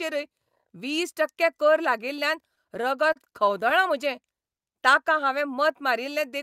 वीस टक्के कर लागिल्ल्यान रगत खवदळ्ळां म्हजें, तांकां हांवें मत मारील्लें